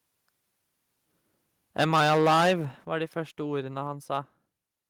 "Am I alive?" var de første ordene han sa.